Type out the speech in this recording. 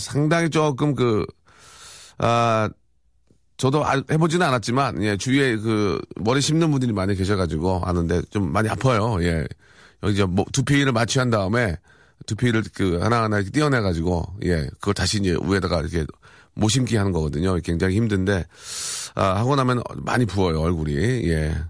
상당히 조금 그아 저도 아, 해보지는 않았지만 예, 주위에 그 머리 심는 분들이 많이 계셔가지고 아는데 좀 많이 아파요. 예. 여기 이뭐 두피를 마취한 다음에 두피를 그 하나하나 이렇게 떼어내가지고 예 그걸 다시 이제 위에다가 이렇게 모심기 하는 거거든요. 굉장히 힘든데 아, 하고 나면 많이 부어요 얼굴이 예.